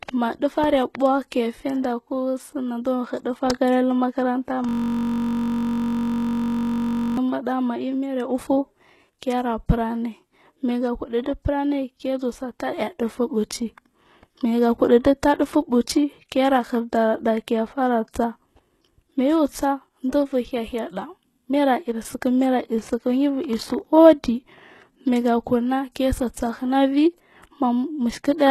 Ma dufuri buuh kefenda akusina dabur hir dufugari lu makaranta muda ma imir a ufu kera franin mayaka udu di furani kele tar ar dufu ɓichi mayakudu dutaah duffuh ɓichi kele hir daraɗa kefara saa mayibur saa dabur haida mai la dil siku maila dil siku yibur isu udi mayaga kunna kesasahina ivi miskirɗa